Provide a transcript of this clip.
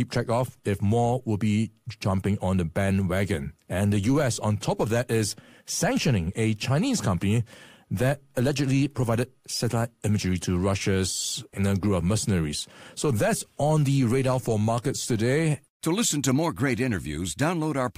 keep track of if more will be jumping on the bandwagon. And the US, on top of that, is sanctioning a Chinese company that allegedly provided satellite imagery to Russia's Wagner group of mercenaries. So that's on the radar for markets today. To listen to more great interviews, download our